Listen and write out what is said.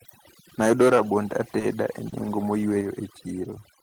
Nayudo rabond ateda e nengo moyweyo e chiro.